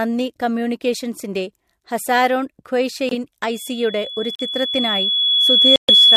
നന്ദി കമ്മ്യൂണിക്കേഷൻസിൻ്റെ, ഹസാരോൺ ഖ്വയ്‌ഷെയിൻ ഐസിയുടെ ഒരു ചിത്രത്തിനായി സുധീർ മിശ്ര,